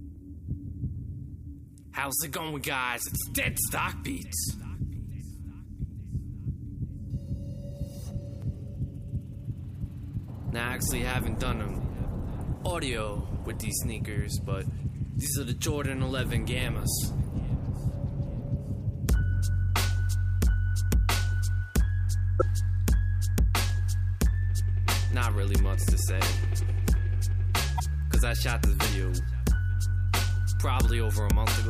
How's it going, guys? It's Deadstock Beats. Now, I actually haven't done an audio with these sneakers, but these are the Jordan 11 Gammas. Not really much to say, because I shot this video probably over a month